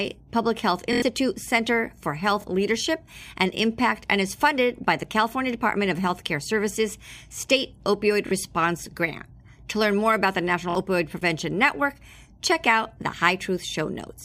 Public Health Institute Center for Health Leadership and Impact, and is funded by the California Department of Healthcare Services State Opioid Response Grant. To learn more about the National Opioid Prevention Network, check out the High Truth show notes.